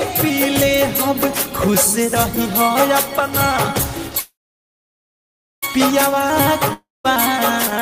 पीले हम खुश रही हो अपना पियावा बाह